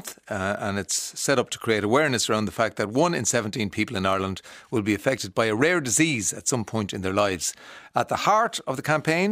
uh, and it's set up to create awareness around the fact that one in 17 people in Ireland will be affected by a rare disease at some point in their lives. At the heart of the campaign